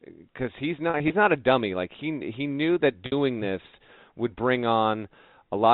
because he's not he's not a dummy. Like he he knew that doing this would bring on a lot